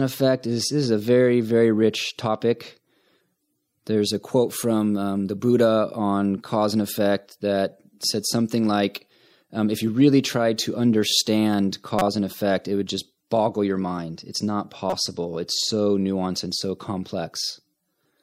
and effect is this is a very very rich topic. There's a quote from um, the Buddha on cause and effect that said something like, um, "If you really tried to understand cause and effect, it would just boggle your mind. It's not possible. It's so nuanced and so complex."